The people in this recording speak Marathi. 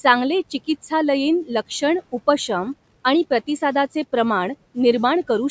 चांगले चिकित्सालयीन लक्षण उपशम आणि प्रतिसादाचे प्रमाण निर्माण करू